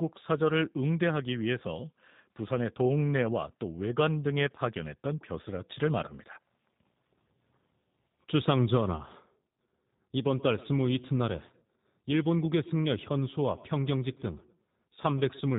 사절을 응대하기 위해서 부산의 동네와 또 외관 등에 파견했던 벼슬아치를 말합니다. 주상 전하, 이번 달 스무 이튿날에 일본국의 승려 현수와 평경직 등 324명의